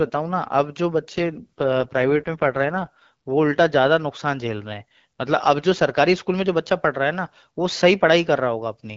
बताऊं ना अब जो बच्चे प्राइवेट में पढ़ रहे हैं ना वो उल्टा ज्यादा नुकसान झेल रहे हैं मतलब अब जो सरकारी स्कूल में जो बच्चा पढ़ रहा है ना वो सही पढ़ाई कर रहा होगा अपनी